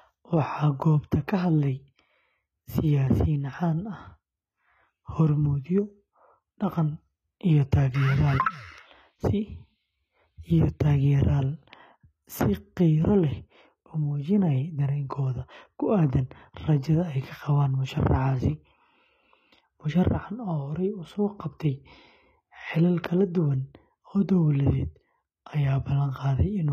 waxaa goobta ka hadlay siyaasiyiin caan ah, hormuudyo dhaqan iyo taageerayaal si qiiro leh u muujinayay dareenkooda ku aaddan rajada ay ka qabaan musharraxaasi. Musharraxan oo horey u soo qabtay xilal kala duwan oo dawladeed, ayaa ballanqaaday